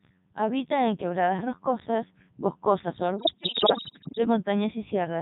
Habita en quebradas rocosas, boscosas o arbustivas, de montañas y sierras.